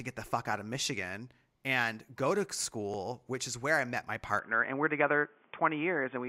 get the fuck out of Michigan and go to school, which is where I met my partner. And we're together 20 years and